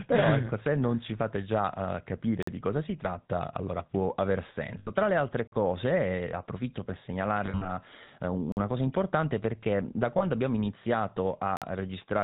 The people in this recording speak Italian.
Però ecco, se non ci fate già uh, capire di cosa si tratta, allora può aver senso senso. Tra le altre cose, eh, approfitto per segnalare una, eh, una cosa importante perché da quando abbiamo iniziato a registrare